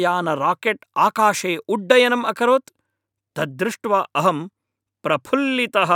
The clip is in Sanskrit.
चन्द्रयानराकेट् आकाशे उड्डयनम् अकरोत् तद्दृष्ट्वा अहं प्रफुल्लितः